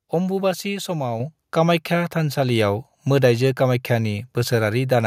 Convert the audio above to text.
अम्बुबाची समाव, कामाख्या थानसालियाव मोदाइजो कामाख्यानि बोसोरारि